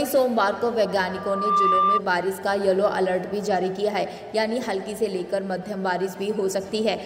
सोमवार को वैज्ञानिकों ने जिलों में बारिश का येलो अलर्ट भी जारी किया है यानी हल्की से लेकर मध्यम बारिश भी हो सकती है